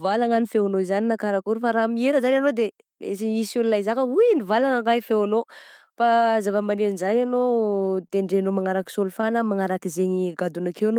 mivalagna any feonao izagny, na karakory, fa raha mihira zany anao de mety misy olona hizaka woi mivalagna anga ny feonao, fa zavamaneno zany anao tendrena manaraka solfa na manaraka zegny gadona akeo anao